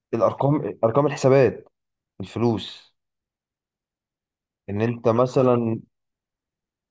الارقام ارقام الحسابات الفلوس ان انت مثلا